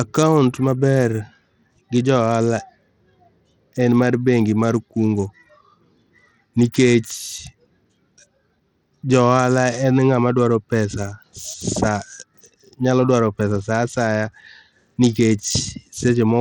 account maber gi ja ohala en mar bengi mar kungo nikech ja ohala en ngama dwaro pesa sa nyalo daro pesa saa nyalo dwar pesa saa asaya nikeche seche